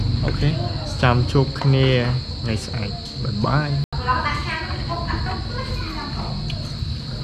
អូខេចាំជួបគ្នាថ្ងៃស្អែកបាយបាយ